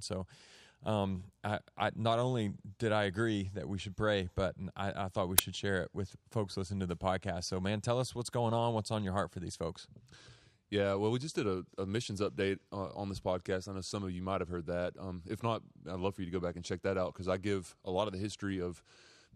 So, um, I, I, not only did I agree that we should pray, but I, I thought we should share it with folks listening to the podcast. So, man, tell us what's going on, what's on your heart for these folks. Yeah, well, we just did a, a missions update uh, on this podcast. I know some of you might have heard that. Um, if not, I'd love for you to go back and check that out because I give a lot of the history of